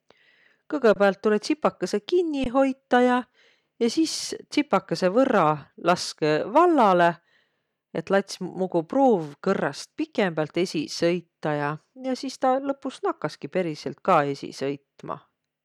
kõgõpäält tulõ tsipakõsõ kinniq hoitaq ja, ja sis tsipakõsõvõrra laskõq vallalõ, et lats muguq pruuv kõrrast pikembält esiq sõitaq ja sis tä lõpus nakkaski eisiq ka sõitma.